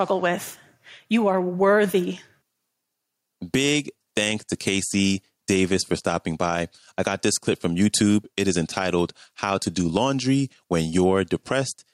with, you are worthy. Big thanks to KC Davis for stopping by. I got this clip from YouTube. It is entitled How to Do Laundry When You're Depressed.